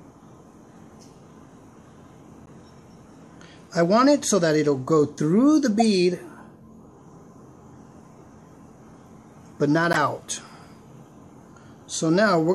I want it so that it'll go through the bead but not out. So now we're